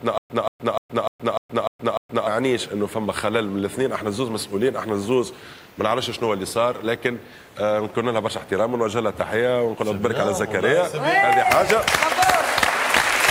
يعنيش انه فما خلل من الاثنين احنا الزوز مسؤولين احنا الزوز ما نعرفش شنو اللي صار لكن آه، نكون لها برشا احترام ونوجه لها تحيه ونقول لها تبارك على زكريا هذه حاجه